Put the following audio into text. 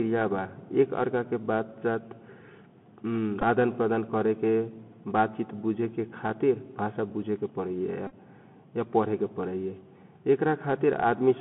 प्रकृया वा एक अर्का के बात जात आदान प्रदान करेके बात चित बुझेके खातिर भाषा बुझेके परेर या पढेको परैए । ऐकरा खातिर आदमी